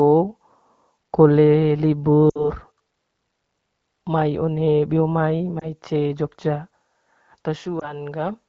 ngoo kole libur mai one mai beo mai mai cee jogja te suan ga